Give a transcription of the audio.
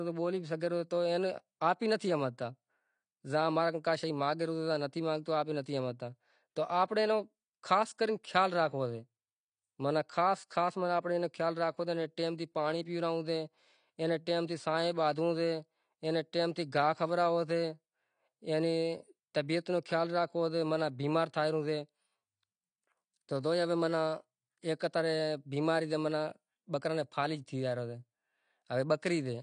پسے مطلب جووکر جھنگ تھی شری رامچندر ان راونڑ رے وقت راونڑ را سوکرا مرانڑا بھائی مرانڑا ہیم ری لنکا ہتی او باری